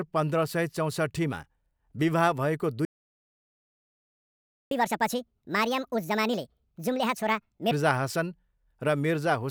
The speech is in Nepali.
पन्ध्र सय चौसट्ठीमा विवाह भएको दुई वर्षपछि मारियाम उज जमानीले जुम्ल्याहा छोरा मिर्जा हसन र मिर्जा